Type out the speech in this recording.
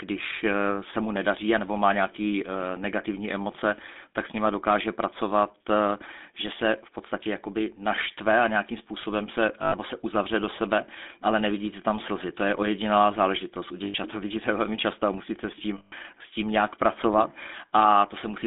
když se mu nedaří nebo má nějaký e, negativní emoce, tak s nima dokáže pracovat, e, že se v podstatě jakoby naštve a nějakým způsobem se, anebo se uzavře do sebe, ale nevidí vidíte tam slzy. To je ojedinalá záležitost. U děvčat to vidíte velmi často a musíte s tím, s tím nějak pracovat a to se musíte